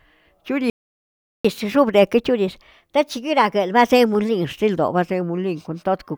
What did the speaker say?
choliseꞌn xobnekeꞌ choblis tachirakbel maselbulix cheldoꞌb maselbulix kon toktok